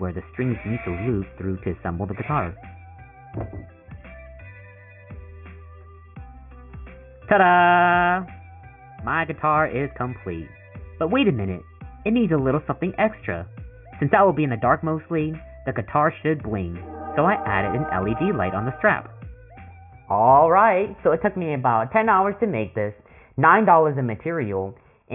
where the strings need to loop through to assemble the guitar. Ta-da! My guitar is complete. But wait a minute, it needs a little something extra. Since I will be in the dark mostly, the guitar should bling so I added an LED light on the strap. Alright, so it took me about 10 hours to make this, $9 in material,